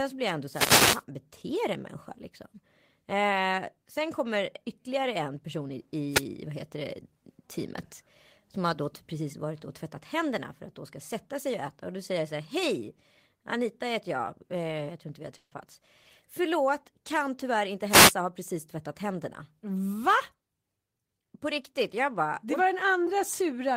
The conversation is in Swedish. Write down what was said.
sen så blir jag ändå så här, vad fan beter en människa liksom. Eh, sen kommer ytterligare en person i, i, vad heter det, teamet. Som har då precis varit och tvättat händerna för att då ska sätta sig och äta. Och då säger jag så här, hej! Anita heter jag, eh, jag tror inte vi har träffats. Förlåt, kan tyvärr inte hälsa, har precis tvättat händerna. Va? på riktigt, jag bara. Det var den andra sura